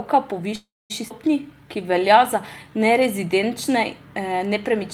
davka po višji stopnji, ki velja za nerezidenčne nepremičnine?